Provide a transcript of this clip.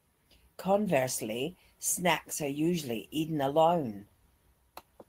Conversely, snacks are usually eaten alone.